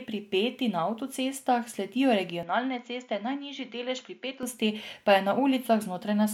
pripeti na avtocestah, sledijo regionalne ceste, najnižji delež pripetosti pa je na ulicah znotraj